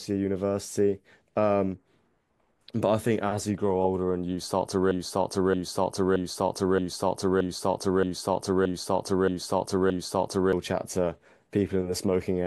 year university. But I think as you grow older and you start to realize still chat to people in the smoking